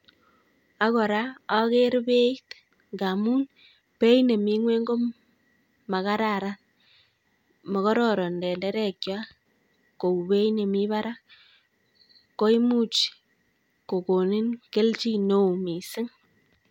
ak kora ager beeit ngaamun beeit nemi ng'wuny komakararan makararan ndenderek chwai kou beeit nemi barak koimuch kokonin kelchin neoo miising'